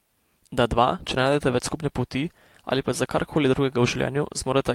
Da dva, če ne najdeta več skupne poti ali pa za karkoli drugega v življenju, zmoreta